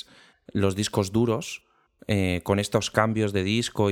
los discos duros, eh, con estos cambios de disco y